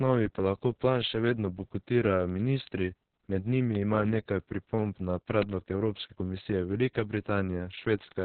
zasnovi pa lahko plan še vedno bojkotirajo ministri, med njimi imajo nekaj pripomb na predlog Evropske komisije Velika Britanija, Švedska